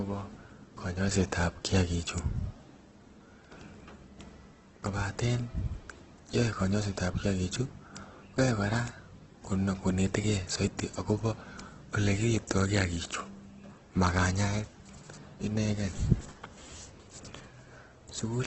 akobo konyoisetab kiagichu kobaten yoe konyoisetab kiagichu koyoe koraa konetege soiti akobo ole kiripto kiagichu ma kanyaet inegen. Sukulit